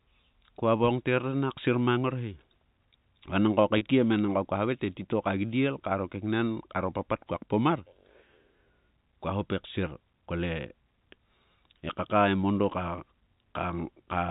kua vokong te, 'erieto nak ksir mang ngor he'. Vanangko kaikiem enang ko kua havae te etitou ka gidiel, karo keknen, karo papat kua kpom mar, kua hop eksir kkole, e kaka emondo ka